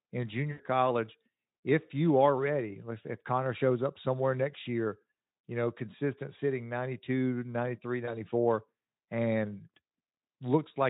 in junior college. If you are ready, if Connor shows up somewhere next year, you know, consistent sitting 92, 93, 94, and looks like